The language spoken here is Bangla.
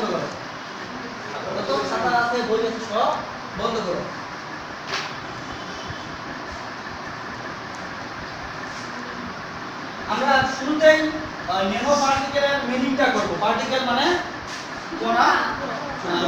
করো যত খাতা আছে বই আছে সব বন্ধ করো আমরা শুরুতেই নেহ পার্টিকেলের মিনিংটা করব পার্টিকেল মানে কণা